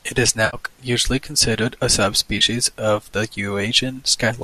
It is now usually considered a subspecies of the Eurasian skylark.